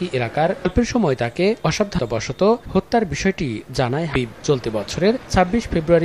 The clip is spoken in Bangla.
এলাকার গল্পের সময় তাকে অসাবধানতাবশত হত্যার বিষয়টি জানায় হাবিব চলতি বছরের ২৬ ফেব্রুয়ারি